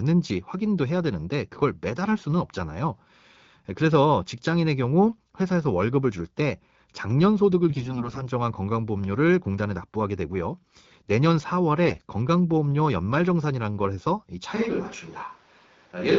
냈는지 확인도 해야 되는데 그걸 매달 할 수는 없잖아요. 예, 그래서 직장인의 경우 회사에서 월급을 줄 때 작년 소득을 기준으로 산정한 건강보험료를 공단에 납부하게 되고요. 내년 4월에 건강보험료 연말정산이란걸 해서 이 차액을 맞춥니다. 아, 예를